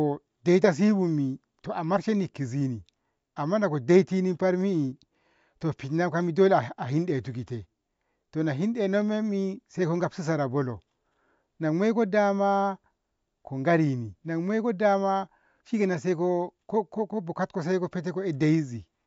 daita sibumi to a marshenni ki zini amma nako daitini farmii to fitna kam dole a- ahindetu ki tim, to na hindenomaimi saiko kafshi sara bolo na maikod dama ko garini namoiko dama shikenan saiko bokotko saiko'e saiko fete ko'e de'ezi